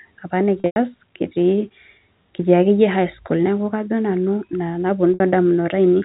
akeyie kuna nikiyas apa kitii high school ,naa